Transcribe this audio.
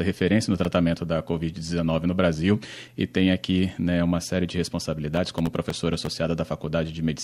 referência no tratamento da Covid-19 no Brasil e tem aqui né, uma série de responsabilidades como professora associada da Faculdade de